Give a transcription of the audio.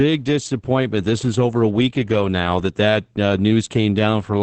big disappointment. This is over a week ago now that that uh, news came down for a